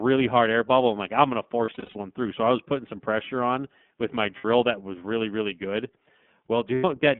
really hard air bubble. I'm like I'm gonna force this one through. So I was putting some pressure on with my drill that was really really good. Well, do know what that